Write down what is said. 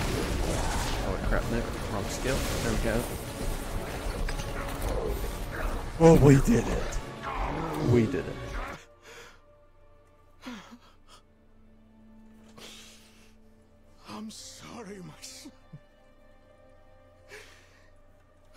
crap, no, wrong skill. There we go. Oh, we did it. We did it. I'm sorry, my son.